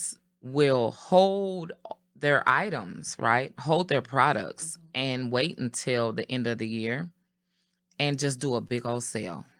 will hold their items, right? Hold their products mm-hmm. and wait until the end of the year and just do a big old sale.